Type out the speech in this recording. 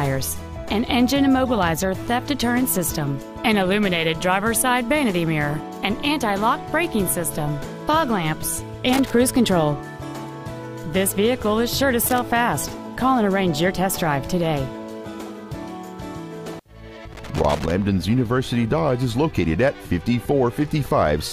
tires, an engine immobilizer theft deterrent system, an illuminated driver's side vanity mirror, an anti-lock braking system, fog lamps, and cruise control. This vehicle is sure to sell fast. Call and arrange your test drive today. Rob Lambdin's University Dodge is located at 5455